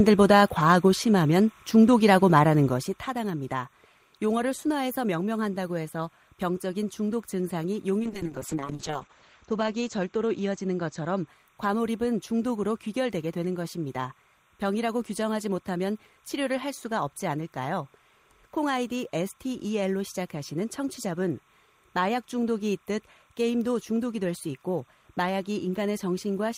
일반인들보다 과하고 심하면 중독이라고 말하는 것이 타당합니다. 용어를 순화해서 명명한다고 해서 병적인 중독 증상이 용인되는 것은 아니죠. 도박이 절도로 이어지는 것처럼 과몰입은 중독으로 귀결되게 되는 것입니다. 병이라고 규정하지 못하면 치료를 할 수가 없지 않을까요? 콩 아이디 STEL로 시작하시는 청취자분 마약 중독이 있듯 게임도 중독이 될 수 있고 마약이 인간의 정신과